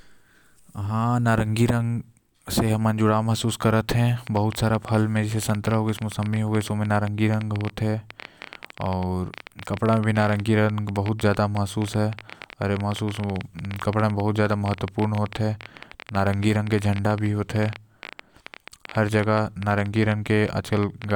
हैं नारंगी रंग से मै जड़ाव महसूस करते हैं। काबर कि जो फल होल जैसे संतरा हो गाइस मौसंबी हो गाइस आऊ कपड़ा भी नारंगी रंग के बहुत अच्छा